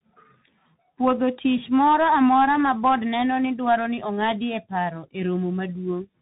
pwodho tich moro amora ma bod neno ni dwaro ni ong'adi e paro e romo maduong'